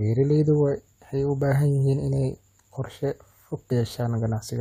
Beeralaydu waxay u baahan yihiin inay qorshe fog yeeshaan ganacsiga